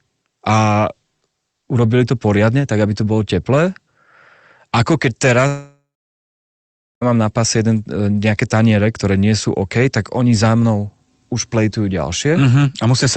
a urobili to poriadne, tak aby to bolo teplé. Ako keď teraz mám na pase jeden, e, nejaké taniere, ktoré nie sú OK, tak oni za mnou už plejtujú ďalšie. Uh-huh. A musia sa